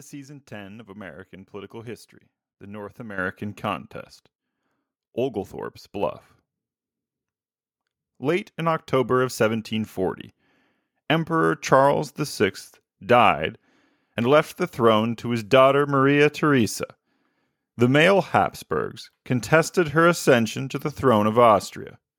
Season 10 of American Political History The North American Contest Oglethorpe's Bluff. Late in October of 1740, Emperor Charles VI died and left the throne to his daughter Maria Theresa. The male Habsburgs contested her ascension to the throne of Austria.